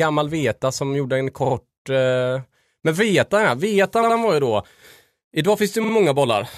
gammal Veta som gjorde en kort... men Vetan, ja. Vetan var ju då Idag finns det många bollar